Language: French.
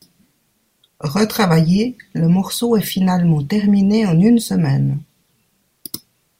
Retravaillé, le morceau est finalement terminé en une semaine.